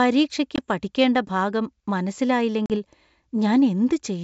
പരീക്ഷയ്ക്ക് പഠിക്കേണ്ട ഭാഗം മനസ്സിലായില്ലെങ്കിൽ ഞാൻ എന്ത് ചെയ്യും?